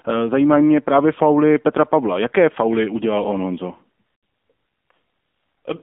Eh, zajímají mě právě fauly Petra Pavla. Jaké fauly udělal on, Honzo?